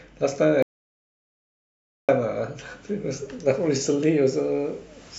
last time I time ah ah now recently also